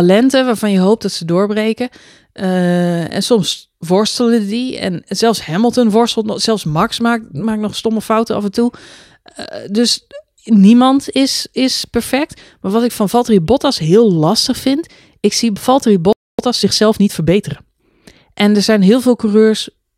talenten waarvan je hoopt dat ze doorbreken. Eh, en soms worstelen die. En zelfs Hamilton worstelt nog. Zelfs Max maakt, maakt nog stomme fouten af en toe. Eh, dus niemand is, is perfect. Maar wat ik van Valtteri Bottas heel lastig vind... Ik zie Valtteri Bottas zichzelf niet verbeteren. En er zijn heel veel coureurs